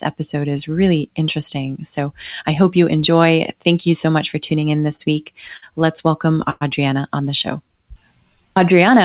episode is really interesting. So I hope you enjoy. Thank you so much for tuning in this week. Let's welcome Adriana on the show. Adriana,